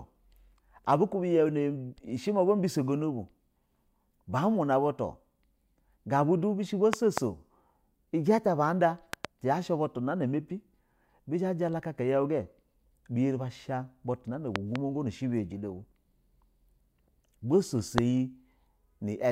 wama ko ta bushi bu bisagani go bimapi shi ta a muna butu yashi abu kubi yau na aba bi so gam ba muna butu gab u du bish ba so ijita ba da yashi butu nan a nap bizha ba jala kaka yau ga uhle biyari bas ha butu nab u gumo go nu na zha yasha biyojilo bub a soso iyi ne elin